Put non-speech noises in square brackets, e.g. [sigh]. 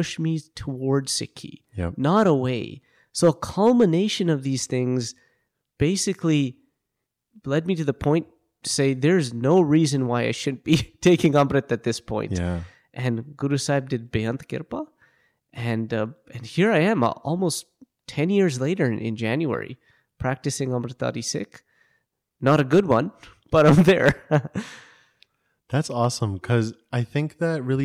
pushed me towards Sikhi, yep. not away. So, a culmination of these things basically led me to the point to say there's no reason why I should be [laughs] taking Amrit at this point. Yeah. And Guru Sahib did Beyant Kirpa. And, uh, and here I am uh, almost 10 years later in, in January practicing amrit Sikh not a good one, but I'm there. [laughs] That's awesome because I think that really